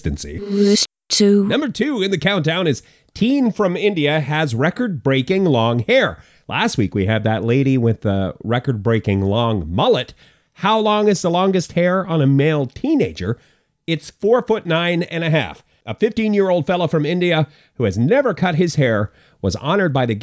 Two. Number two in the countdown is Teen from India has record breaking long hair. Last week we had that lady with the record breaking long mullet. How long is the longest hair on a male teenager? It's four foot nine and a half. A 15 year old fellow from India who has never cut his hair was honored by the